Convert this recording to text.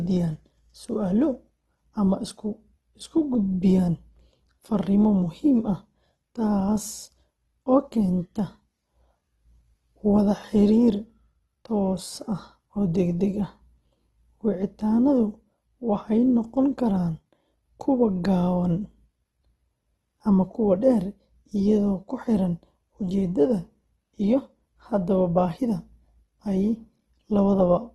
isweydiiyaan su’aalo ama isku gudbiyaan fariimo muhiim ah, taas oo keenta wada xiriir toos ah oo degdeg ah. Wicitaannadu waxay noqon karaan kuwo gaaban ama dheer iyadoo ku xiran ujeeddada iyo hadba baahida ay labada qof u qabaan wada hadalkaas.